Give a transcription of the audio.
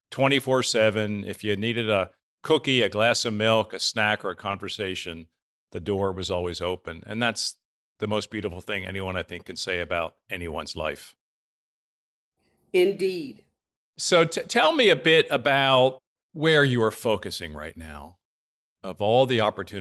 24 7. If you needed a cookie, a glass of milk, a snack, or a conversation, the door was always open. And that's the most beautiful thing anyone, I think, can say about anyone's life. Indeed. So t- tell me a bit about where you are focusing right now of all the opportunities